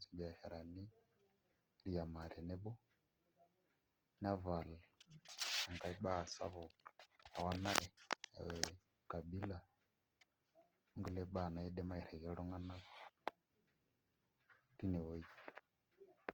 ibiasharani airiamaa tenebo nepal ngae baa sapuk oo enare e ukabila oo ngulie bae naaidim airrikie iltunganak teine wuoi